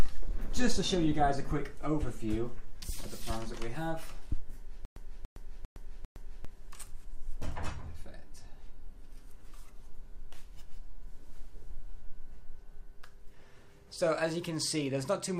just to show you guys a quick overview of the plans that we have. Perfect. So as you can see, there's not too